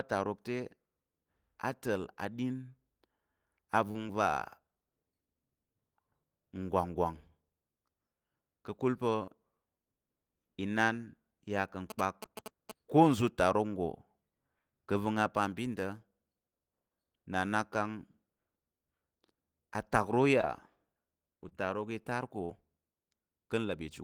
atarok te, a ta̱l aɗin avəngva nggwanggwan ka̱kul pa̱ inan yà ka̱ kpak ko nza̱ utarok nggo ka̱ avəng apabim ta̱ nna nak atak aro ya utarok i tar ko ka̱ nləp